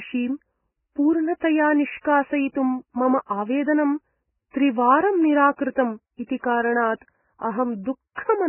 राशिं पूर्णतया निष्कासयितुं मम आवेदनं त्रिवारं निराकृतम् इति कारणात् अहं दुःखम्